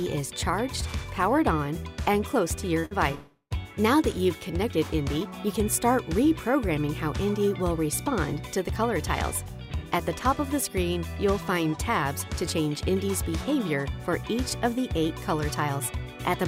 is charged, powered on, and close to your device. Now that you've connected Indi, you can start reprogramming how Indi will respond to the color tiles. At the top of the screen, you'll find tabs to change Indi's behavior for each of the eight color tiles. At the